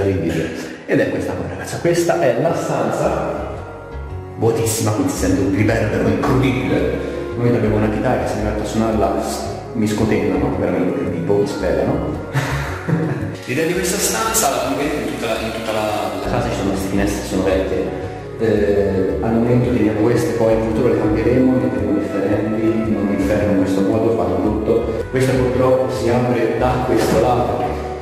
il video. Ed è questa qua ragazza, questa è la stanza vuotissima, quindi si sente un riverbero incredibile. Noi abbiamo una chitarra, se mi metto a suonarla mi scotennano, veramente, tipo boh, sperano. L'idea di questa stanza, come vedete in tutta, in tutta la, la, casa ci sono queste finestre, sono vecchie. Eh, al momento teniamo queste, poi in futuro le cambieremo, metteremo differenti, non mi fermo in questo modo, fanno tutto. Questa purtroppo si apre da questo lato,